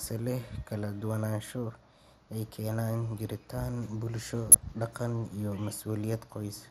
leh kaladuwanasho ey kenan jiritan bulsho daqan iyo masuliyad qoys,